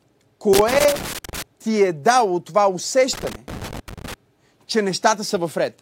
кое ти е дало това усещане, че нещата са в ред